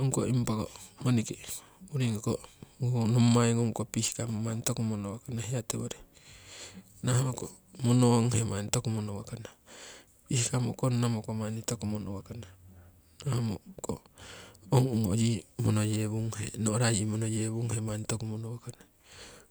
Ongiko impa ko ngoniki urigiko hoi nommai ngungi ko pihkamo manni toku mono wakana hiya tiwori, naha moko monong he manni toku monowakana, pihkamo konnamoko manni toku monowakana, nahamoko ong ogo yii moyewunghe no'ra yii monoyewunghe manni toku monono wakana.